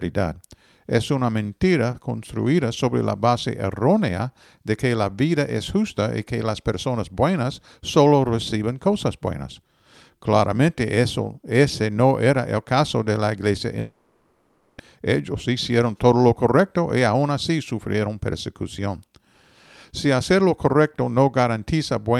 Es una mentira construida sobre la base errónea de que la vida es justa y que las personas buenas solo reciben cosas buenas. Claramente eso, ese no era el caso de la iglesia en Ellos hicieron todo lo correcto y aún así sufrieron persecución. Si hacer lo correcto no garantiza buenas